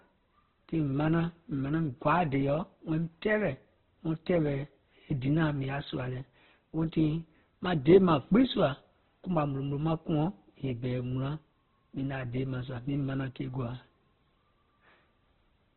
mìŋ manaŋ mìŋ gɔ̀aa dèyɔ̀ɔ wɔim tɛɛwɛ̀, wɔŋ tɛ̀ɛ̀wɛ̀ e dinaȧŋ mìŋ yaȧ sùà lɛ, weètii maŋ deèim maŋ gbiŋ suà kùmȧ mùnlò mùnlò maŋ kùȧŋ yèè bɛ̀ɛ̀ mùnlaŋ miiŋ nȧŋ yaȧ deèim mȧŋ sùȧ miŋ mìŋ manaŋ kèè gɔ̀aa.